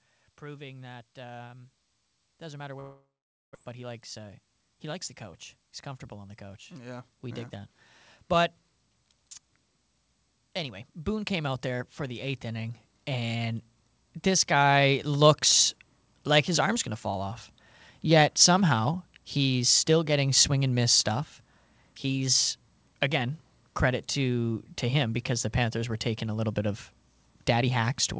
proving that um, doesn't matter where but he likes uh, he likes the coach. He's comfortable on the coach. Yeah, we dig that. But anyway, Boone came out there for the eighth inning, and this guy looks like his arm's going to fall off. Yet somehow he's still getting swing and miss stuff. He's, again, credit to, to him because the Panthers were taking a little bit of daddy hacks